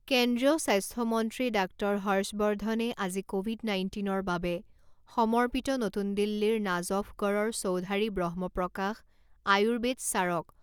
কেন্দ্ৰীয় স্বা্স্থ্য মন্ত্ৰী ডাক্টৰ হৰ্ষবৰ্ধনে আজি ক'ভিড নাইণ্টিনৰ বাবে সমৰ্পিত নতুন দিল্লীৰ নাজফগড়ৰ চৌধাৰী ব্ৰহ্মপ্ৰকাশ আয়ুৰ্বেদ চাৰক